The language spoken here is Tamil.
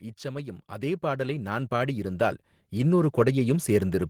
இச்சமயம் அதே பாடலை நான் பாடியிருந்தால் இன்னொரு கொடையையும் சேர்ந்திருப்பேன்.